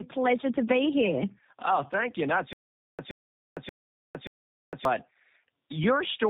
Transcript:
pleasure to be here. Oh, thank you. Now, it's what, your story